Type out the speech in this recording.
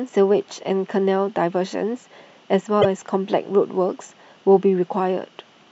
sewage and canal diversions as well as complex road works will be required